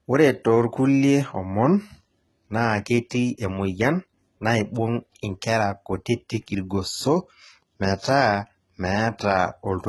ore too kulie omon naa ketii emoyian naibung' inkera kutitik irgoso metaa meeta